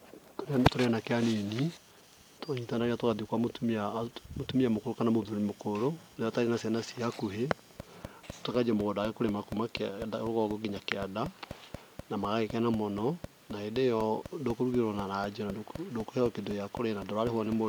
Tene tũrĩ anake anini twanyitanaga tũgathiĩ kwa mũtumia hau mũtumia mũkũrũ kana mũthuri mũkũrũ ũrĩa ũtarĩ na ciana ciĩ hakuhĩ, tũkanjia mũgũnda wake kũrĩma kuma kĩanda, rũgongo nginya kíĩnda, na magagĩkena mũno, na hĩndĩ ĩyo ndũkũrugĩrwo ona ranji ona ndũkũheo kĩndũ gĩa kũrĩa na ndũrarĩhwo nĩ mũndũ